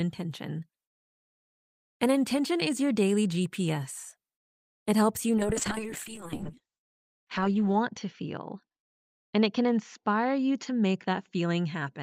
intention. An intention is your daily GPS. It helps you notice how you're feeling, how you want to feel, and it can inspire you to make that feeling happen.